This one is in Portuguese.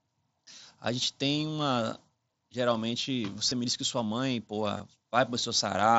A gente tem uma. Geralmente, você me disse que sua mãe, pô, vai para os seus